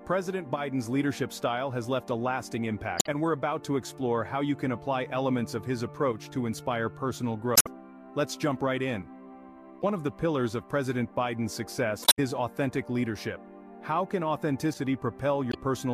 President Biden's leadership style has left a lasting impact, and we're about to explore how you can apply elements of his approach to inspire personal growth. Let's jump right in. One of the pillars of President Biden's success his authentic leadership. How can authenticity propel your personal